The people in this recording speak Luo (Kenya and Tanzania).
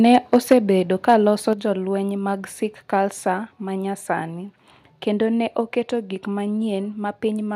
ne osebedo ka loso jolweny mag Sikh Khalsa ma nyasani, kendo ne oketo gik manyien ma piny ma